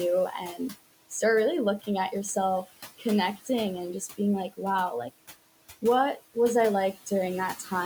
you and start really looking at yourself, connecting, and just being like, wow, like, what was I like during that